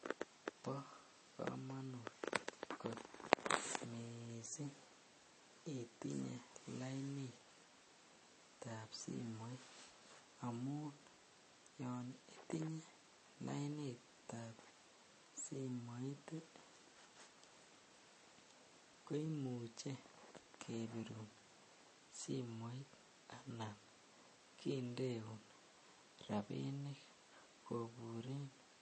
Bokomonut kot mising itinye lainitab simoit amun yoon itinye lainitab simoit ko imuche kebirun simoit anan kindeun rabinik koburen